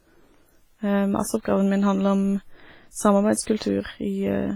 Masteroppgaven min handler om samarbeidskultur i